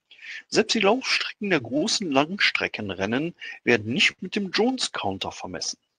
Selbst die Laufstrecken der großen Langstreckenrennen werden nicht mit dem Jones-Counter vermessen.